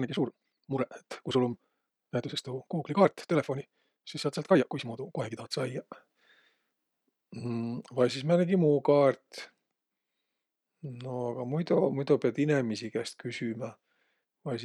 määnegi suur murõq. Et ku sul näütüses tuu Google'i kaart telefonih, sis saat säält kaiaq, kuismuudu kohegi tahat saiaq. Vai sis määnegi muu kaart. No aga muido, muido piät inemiisi käest küsümä vai